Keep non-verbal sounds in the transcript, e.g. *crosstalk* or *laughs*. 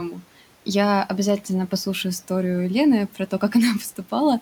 Я обязательно послушаю историю Лены про то, как она *laughs* поступала,